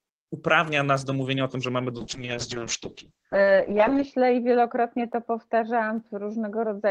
uprawnia nas do mówienia o tym, że mamy do czynienia z dziełem sztuki. Y, ja myślę i wielokrotnie to powtarzałam w różnego rodzaju